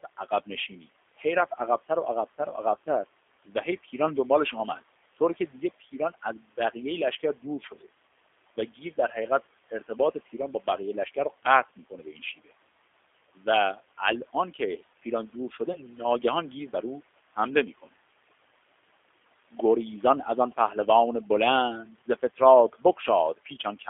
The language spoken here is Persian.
به عقب نشینی هی رفت عقبتر و عقبتر و عقبتر و هی پیران دنبالش آمد طوری که دیگه پیران از بقیه لشکر دور شده و گیف در حقیقت ارتباط پیران با بقیه لشکر رو قطع میکنه به این شیوه و الان که پیران دور شده ناگهان گیو بر او حمله میکنه گریزان از آن پهلوان بلند ز فتراک بکشاد پیچان